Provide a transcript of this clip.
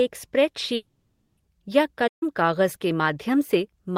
एक स्प्रेडशीट या कलम काग़ज़ के माध्यम से